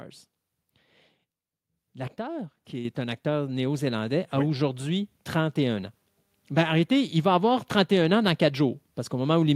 L'acteur, qui est un acteur néo-zélandais, a aujourd'hui 31 ans. Ben, arrêtez, il va avoir 31 ans dans 4 jours. Parce qu'au moment où